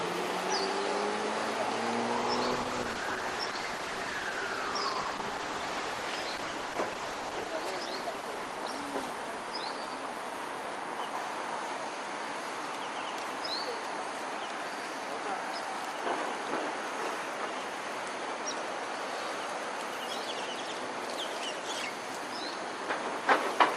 Thank you.